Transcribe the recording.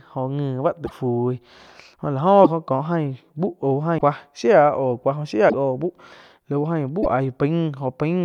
oh ngi báh fui jho la oh gi oh ko ain bú ao ain cuáh shái oh cuá, shia oh oh búh lau ain búh oh aí pein jo pain